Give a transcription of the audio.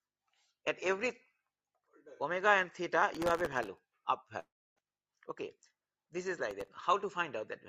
at every omega and theta you have a value up value. Okay. This is like that. How to find out that